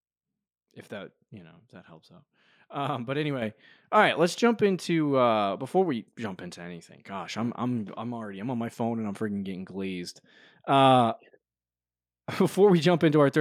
if that you know if that helps out. Um, but anyway, all right, let's jump into uh, before we jump into anything. Gosh, I'm I'm I'm already I'm on my phone and I'm freaking getting glazed. Uh, before we jump into our